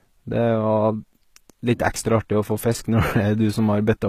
Det var litt ekstra artig å få fisk når det er du som har betta